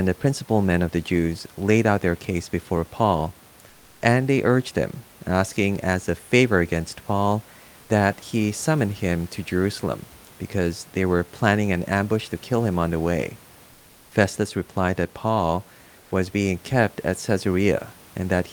the principal men of the Jews laid out their case before Paul, and they urged him, asking as a favor against Paul that he summon him to Jerusalem, because they were planning an ambush to kill him on the way. Festus replied that Paul was being kept at Caesarea, and that